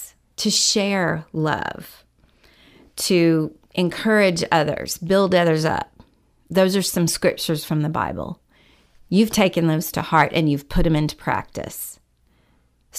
to share love, to encourage others, build others up. Those are some scriptures from the Bible. You've taken those to heart and you've put them into practice.